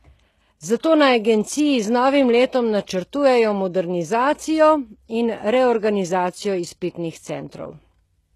Zato na agenciji z novim letom načrtujejo modernizacijo in reorganizacijo izpitnih centrov.